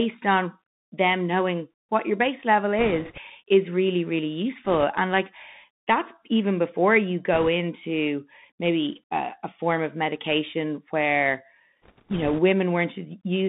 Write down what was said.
based on them knowing what your base level is is really really useful and like that's even before you go into maybe a, a form of medication where you know women weren't used